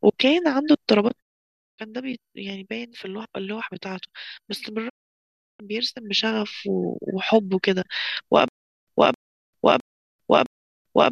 وكان عنده اضطرابات وكان ده بي يعني باين في اللوح, اللوح بتاعته بس بالرغم بيرسم بشغف و- وحب وكده وقبل